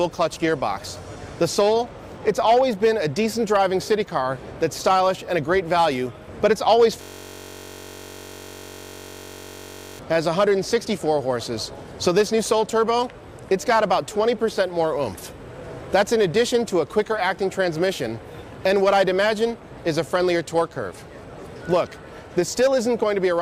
dual-clutch gearbox. The Soul it's always been a decent driving city car that's stylish and a great value, but it's always felt has 164 horses, so this new Soul Turbo, it's got about 20% more oomph. That's in addition to a quicker acting transmission and what I'd imagine is a friendlier torque curve. Look, this still isn't going to be a